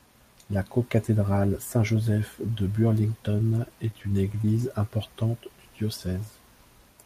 La cocathédrale Saint-Joseph de Burlington est une église importante du diocèse.